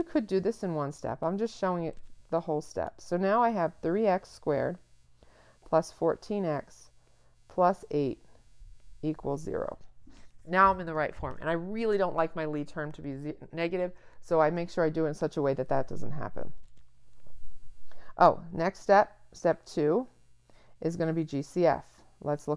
could do this in one step. I'm just showing it the whole step. So now I have 3x squared plus 14x plus 8 equals 0. Now I'm in the right form. And I really don't like my lead term to be negative, so I make sure I do it in such a way that that doesn't happen. Oh, next step, step 2, is going to be GCF. Let's look